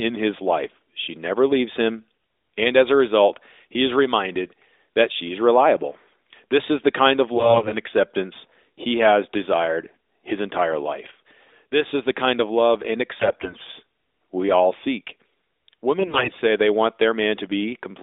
in his life. She never leaves him, and as a result, he is reminded that she is reliable. This is the kind of love and acceptance he has desired his entire life. This is the kind of love and acceptance we all seek. Women might say they want their man to be completely